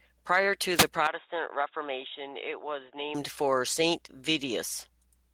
Prior to the Protestant Reformation it was named for Saint Vitus.